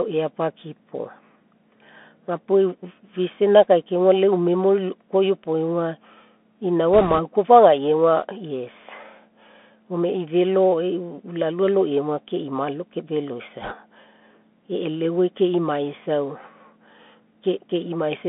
eapakipo. Ga puo leu vision akaikia leu memory koa iopoi aga inau amau koa fagaiiai aga yes. Gome e'i felo e'i ulalu ma aloiai ke'imaiso feloisau. E'eleuai ke'imaisau, ke'imaisau